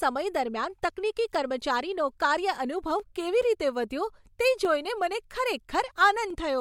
સમય દરમિયાન તકનીકી કર્મચારીનો કાર્ય અનુભવ કેવી રીતે વધ્યો તે જોઈને મને ખરેખર આનંદ થયો.